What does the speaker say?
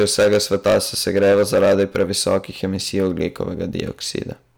vsega sveta se segreva zaradi previsokih emisij ogljikovega dioksida?